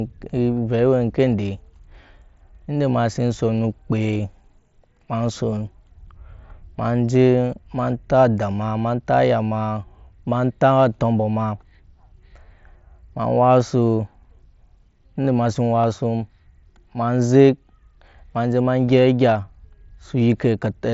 ke ove we ke edɛ idɛ mase son no okpɛ ma son ma je matap ada ma tap aya ma-ma tap atoboma ma wak asu idɛ mase egya sa yike kata